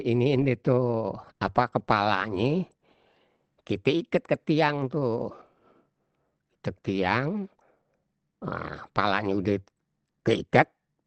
iniin deh tuh, apa kepalanye kita ikat ke tiang tuh kita tiang, nah palanye udah keikat